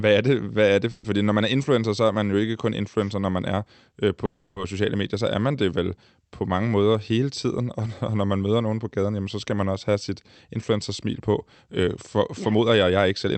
hvad er det? Hvad er det? Fordi når man er influencer, så er man jo ikke kun influencer, når man er øh, på sociale medier, så er man det vel på mange måder hele tiden, og, og når man møder nogen på gaden, jamen, så skal man også have sit influencer-smil på. Øh, for, ja. Formoder jeg, jeg er ikke selv